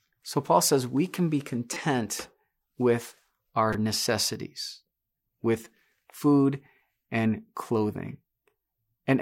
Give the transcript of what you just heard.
So Paul says we can be content with our necessities, with food and clothing. And,